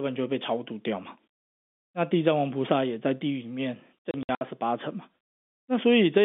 不然就会被超度掉嘛。那地藏王菩萨也在地狱里面镇压十八层嘛。那所以这